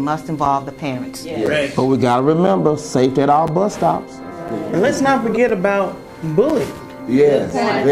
must involve the parents. Yes. But we gotta remember, safety at all bus stops. And let's not forget about bullying. Yes, very